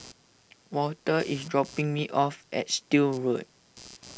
Walter is dropping me off at Still Road